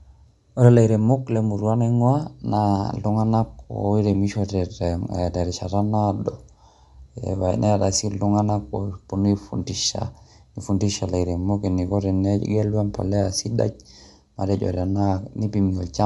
Ore lairemok le murrua naing'uaa naa oltunganak ooremisho te rishata naodo, neeta sii ltunganak ooponu aifundisha illairemok neiko tenegelu embolea sidai ,matejo tanaa neipimi olchamba,